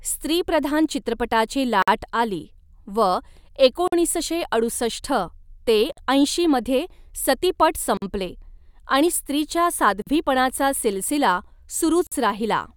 स्त्रीप्रधान चित्रपटाची लाट आली व एकोणीसशे अडुसष्ठ ते ऐंशी मध्ये सतीपट संपले आणि स्त्रीच्या साध्वीपणाचा सिलसिला सुरूच राहिला.